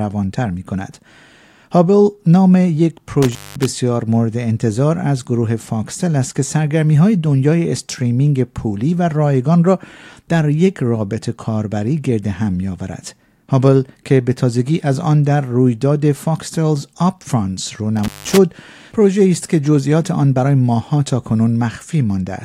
روانتر می کند. هابل نام یک پروژه بسیار مورد انتظار از گروه فاکستل است که سرگرمی های دنیای استریمینگ پولی و رایگان را در یک رابط کاربری گرد هم می هابل که به تازگی از آن در رویداد فاکستلز آپ فرانس رونمایی شد پروژه است که جزئیات آن برای ماها تا کنون مخفی مانده